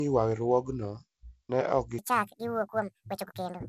ywaruokno, ne ok gichak giwuo kuom wechego kendo".